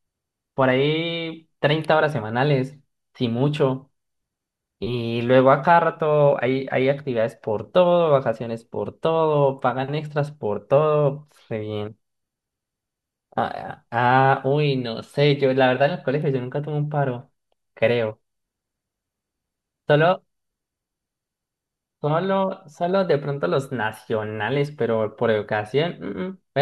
por ahí 30 horas semanales, si mucho. Y luego a cada rato hay, hay actividades por todo, vacaciones por todo, pagan extras por todo. Re bien. Ah, ah, ah, uy, no sé. Yo, la verdad, en el colegio yo nunca tuve un paro, creo. Solo, solo, solo de pronto los nacionales, pero por educación, mm, mm,